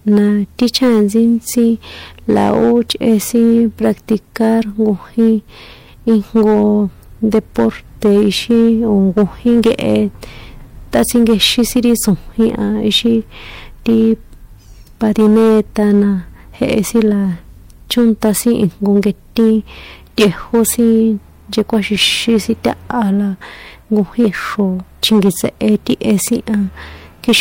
na ti cháatsítsí la ó chꞌe sin practicar nkojín ijnko deporte íxin no nkojín nkehe ṭꞌátsinkexín ri tso̱jín a íxín ti patineta na jehe sin la chónṭa sin nketín tꞌejó sin nchekuaxixín sin táha la nkojín nkexro tjenki̱tsehe ti e sin a, kixin